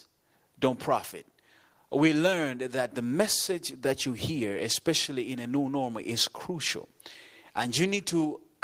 don't profit. We learned that the message that you hear, especially in a new normal, is crucial. And you need to